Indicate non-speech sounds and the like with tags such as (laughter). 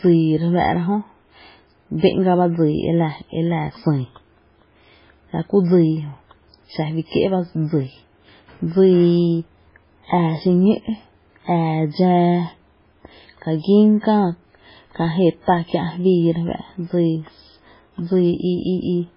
dsii re fáá’ra jö bé’n ga dsii e la (hesitation) e la sÿÿ la kú dsii jö xa fí kié’ ba dsii (noise) dsii ⱥⱥ xi ñó’, ⱥⱥ dxáá, ka gín käá (hesitation) kä jé tá kiä’ fíí re fáá’ra dsi i (hesitation) i